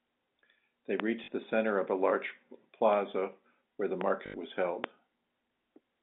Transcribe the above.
They reached the center of a large plaza where the market was held.